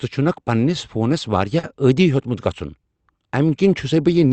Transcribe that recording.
ژٕ چُھنكھ پننِس فونس واریاہ عٲدی ہِیوٚتمُت گژھُن، امہِ کنۍ چُھسٕے بہٕ یہِ